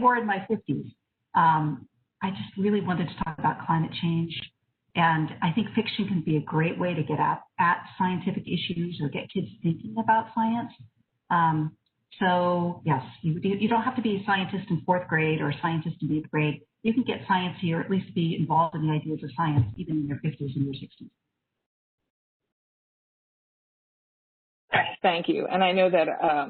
more in my 50s. Um, I just really wanted to talk about climate change. And I think fiction can be a great way to get at, at scientific issues or get kids thinking about science. Um, so, yes, you, you don't have to be a scientist in fourth grade or a scientist in eighth grade. You can get sciencey or at least be involved in the ideas of science even in your 50s and your 60s. Thank you. And I know that uh,